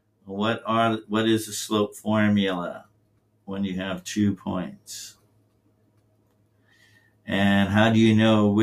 What are what is the slope formula when you have two points? And how do you know